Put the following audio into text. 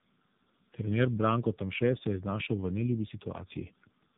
Trener Branko Tamše se je znašel v neljubi situaciji.